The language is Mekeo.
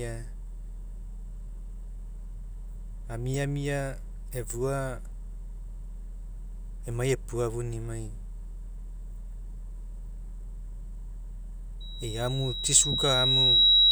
amiamia efua emai epua'afunimai ei amui tsi sugar amu